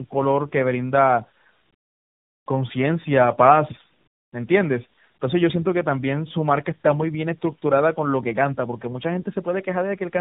color que brinda conciencia, paz, ¿me entiendes? Entonces yo siento que también su marca está muy bien estructurada con lo que canta, porque mucha gente se puede quejar de que él